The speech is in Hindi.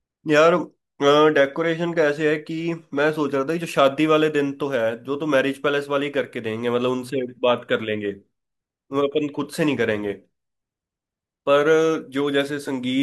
यार डेकोरेशन का ऐसे है कि मैं सोच रहा था कि जो शादी वाले दिन तो है जो तो मैरिज पैलेस वाले ही करके देंगे मतलब उनसे बात कर लेंगे वो अपन खुद से नहीं करेंगे पर जो जैसे संगीत